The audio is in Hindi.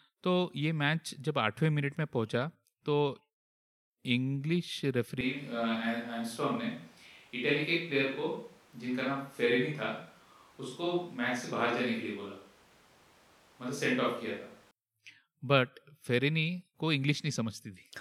तो ये मैच जब आठवें मिनट में पहुंचा तो इंग्लिश रेफरी एंस्टोन ने इटली के एक प्लेयर को जिनका नाम फेरेनी था उसको मैच से बाहर जाने के लिए बोला मतलब सेंट ऑफ किया था बट फेरेनी को इंग्लिश नहीं समझती थी